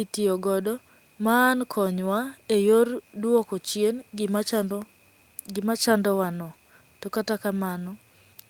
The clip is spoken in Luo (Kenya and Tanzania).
tiyo godo maang' konywa eyor duoko chien gima chando gima chandowano. To kata kamano